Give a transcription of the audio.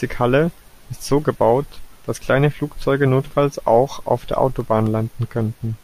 Leipzig/Halle ist so gebaut, dass kleine Flugzeuge notfalls auch auf der Autobahn landen könnten.